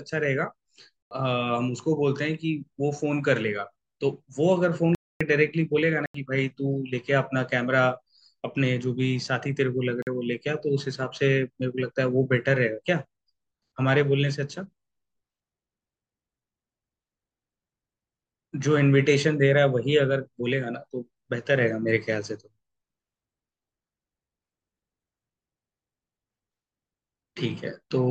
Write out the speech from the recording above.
अच्छा रहेगा आ, हम उसको बोलते हैं कि वो फोन कर लेगा तो वो अगर फोन डायरेक्टली बोलेगा ना कि भाई तू लेके आ अपना कैमरा अपने जो भी साथी तेरे को लग रहे हैं वो लेके आ तो उस हिसाब से मेरे को लगता है वो बेटर रहेगा क्या हमारे बोलने से अच्छा जो इनविटेशन दे रहा है वही अगर बोलेगा ना तो बेहतर रहेगा मेरे ख्याल से तो ठीक है तो